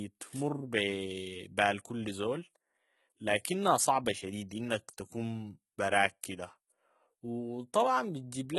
بيتمر بي ببال كل زول، لكنها صعبة شديد انك تكون براك كده و طبعا بتجيب